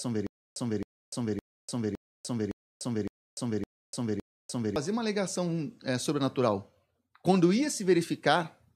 são fazia uma alegação é, sobrenatural, quando ia se verificar